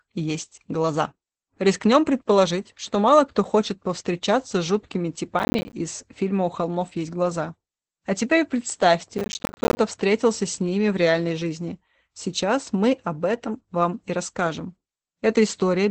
есть глаза. Рискнем предположить, что мало кто хочет повстречаться с жуткими типами из фильма «У холмов есть глаза». А теперь представьте, что кто-то встретился с ними в реальной жизни. Сейчас мы об этом вам и расскажем. Эта история